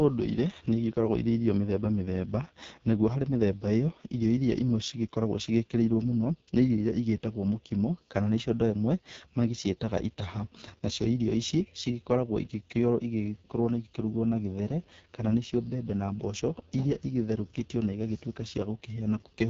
ũndũire nĩigĩkoragwo irĩ irio mĩthemba mĩthemba , naguo harĩ mĩthemba ĩyo irio irĩa imwe cigĩkoragwo cigĩkĩrĩirwo mũno, nĩ irio irĩa igĩtagwo mũkimo, kana nĩcio andũ amwe magĩciĩtaga itaha, na cio irio ici cigĩkoragwo ĩgĩkĩoywo ĩgĩkorwo ĩkĩrugwo na gĩthere, kana nĩcio mbembe na mboco irĩa igĩtherũkĩtio na igagĩtuĩka cia gũkĩhĩa na igakĩhũtha,